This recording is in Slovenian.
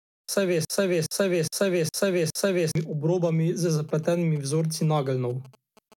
Saj veste, obrobami z zapletenimi vzorci nageljnov.